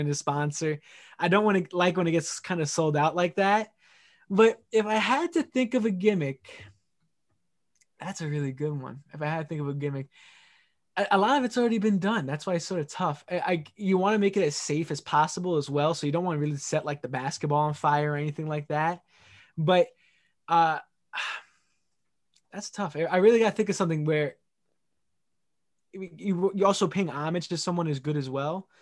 and his sponsor. I don't want to like when it gets kind of sold out like that. But if I had to think of a gimmick, that's a really good one. If I had to think of a gimmick, a lot of it's already been done. That's why it's sort of tough. I, I you want to make it as safe as possible as well, so you don't want to really set like the basketball on fire or anything like that. But uh, that's tough. I really got to think of something where you you also paying homage to someone is good as well,